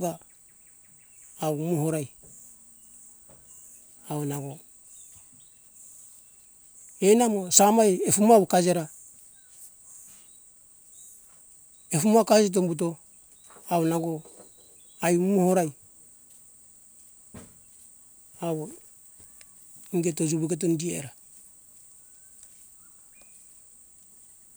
ami ka hindi eora, eni amo samai o efuma avo kejeo ra kajeto umo horai ingeto, juvuketo hindi eora.